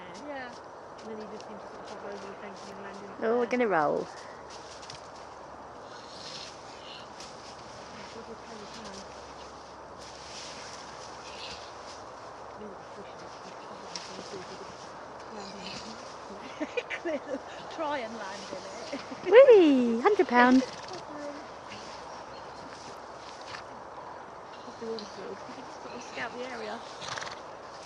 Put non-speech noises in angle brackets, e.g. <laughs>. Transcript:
there. Yeah. And then he just seemed to sort of over the fence and land in the Oh, we're going to roll. <laughs> Try and land in it. Whee! £100. <laughs> through and through. You can scout the area.